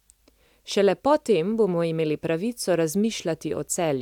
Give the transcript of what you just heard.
Šele po tem bomo imeli pravico razmišljati o Celju.